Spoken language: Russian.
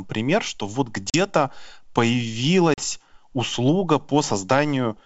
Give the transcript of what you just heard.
пример, что вот где-то появилась услуга по созданию